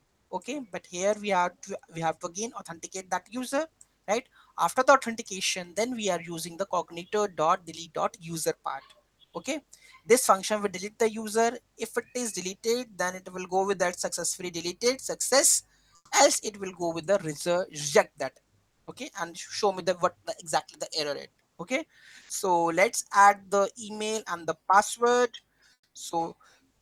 okay but here we have to we have to again authenticate that user right after the authentication then we are using the cognito dot delete dot user part okay this function will delete the user if it is deleted then it will go with that successfully deleted success else it will go with the result reject that okay and show me the what the, exactly the error rate okay so let's add the email and the password so